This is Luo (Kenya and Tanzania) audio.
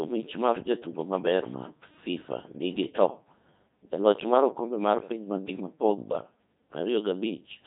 mich mar jatugo maber marFifa nigi to. Jaloch mar okombe mar piny mangima Pogba 25